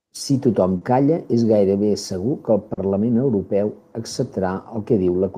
Si tothom calla, és gairebé segur que el Parlament Europeu acceptarà el que diu la